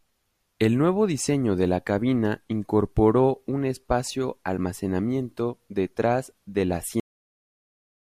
El nuevo diseño de la cabina incorporó un espacio almacenamiento detrás del asiento.